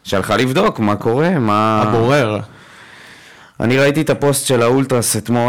שהלכה לבדוק מה קורה, מה... הבורר. אני ראיתי את הפוסט של האולטרס אתמול,